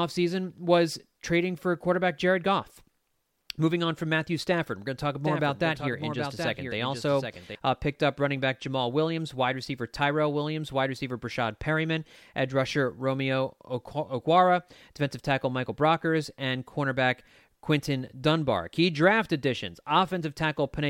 offseason was trading for quarterback Jared Goff. Moving on from Matthew Stafford, we're going to talk more about that here in just a second. They also uh, picked up running back Jamaal Williams, wide receiver Tyrell Williams, wide receiver Breshad Perriman, edge rusher Romeo Okwara, defensive tackle Michael Brockers, and cornerback Quinton Dunbar. Key draft additions offensive tackle Penei